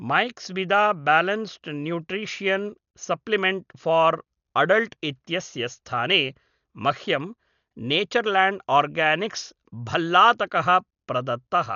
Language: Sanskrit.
Maxvida balanced nutrition supplement for adult इत्यस्य स्थाने मह्यं नेचर्लाण्ड् आर्गानिक्स् भल्लातकः प्रदत्तः